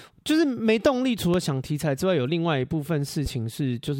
就是没动力。除了想题材之外，有另外一部分事情是，就